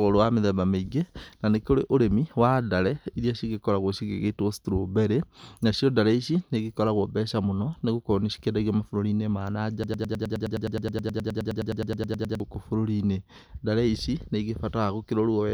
ũrĩ wa mĩthemba mĩingĩ. Na nĩkũrĩ ũrĩmi wa ndare, irĩa cĩgĩkoragwo cigĩgĩtwo strawberry. Nacio ndare ici, nĩigĩkoragwo mbeca mũno, nigũkorwo nĩcikĩedagio mabũrũrinĩ ma na nja, gũkũ bũrũrinĩ. Ndare ici nĩĩgĩbataraga gũkĩrorwo